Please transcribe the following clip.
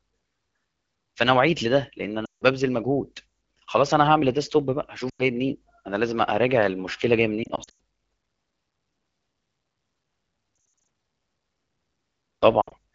فانا وعيت لده لان انا ببذل مجهود خلاص انا هعمل ده ستوب بقى هشوفه جاي منين انا لازم اراجع المشكله جايه منين اصلا طبعا